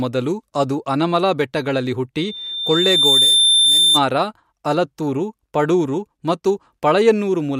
ಮೊದಲು, ಅದು ಅನಮಲಾ ಬೆಟ್ಟಗಳಲ್ಲಿ ಹುಟ್ಟಿ ಕೊಳ್ಳೇಗೋಡೆ, ನೆನ್ಮಾರಾ, ಅಲತ್ತೂರು, ಪಡೂರು, ಮತ್ತು ಪಳಯನ್ನೂರು